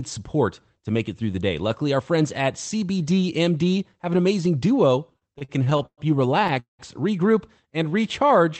support to make it through the day. Luckily, our friends at CBDMD have an amazing duo that can help you relax, regroup, and recharge